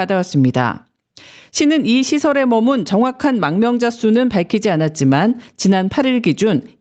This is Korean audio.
받아왔습니다. 시는 이 시설에 머문 정확한 망명자 수는 밝히지 않았지만 지난 8일 기준